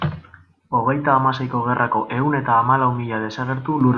Hogeita hamaseiko gerrako ehun eta hamalau mila desagertu